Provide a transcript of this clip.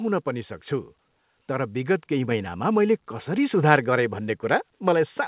नहुन पनि सक्छु तर विगत केही महिनामा मैले कसरी सुधार गरेँ भन्ने कुरा मलाई